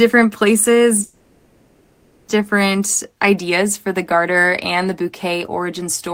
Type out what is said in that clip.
different places different ideas for the garter and the bouquet origin